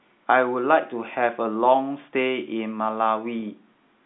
I would like to have a long stay in Malawi